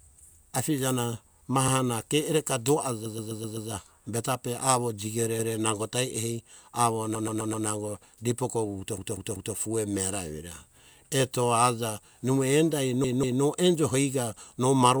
Afija na maha na ke ereka do aja, betapata jikere nangotai eih awo nango iji dipori vutofue mera evira eto aja nimo endai no enjo hoika no maro